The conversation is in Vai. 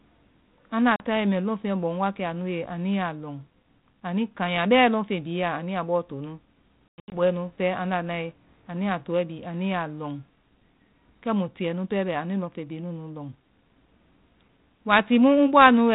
Aŋnda tae, mɛ lɔŋfen bɔŋ wakɛ anu ye. Anu ya lɔŋ. Anui kaŋya bɛ lɔŋfen bi ya, anui ya bɔɔ to nu. Anu bɔɛnù pɛ aŋnda nae, anu ya tɔɛ bi, anu a loŋ. Kɛmu tiɛ nu pɛ bɛ. Anui lɔŋfen bii bi anu ya loŋ. Waati mu ŋ bɔa nu